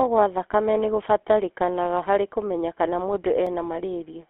gwa thakame nĩkũbatarĩkanaga harĩ kũmenya kana mundũ ena malaria.